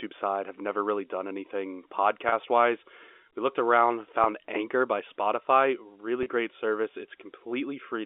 side, have never really done anything podcast wise. We looked around, found Anchor by Spotify. Really great service. It's completely free